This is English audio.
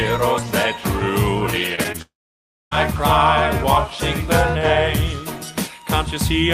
heroes that truly exist. I cry watching the names. Can't you see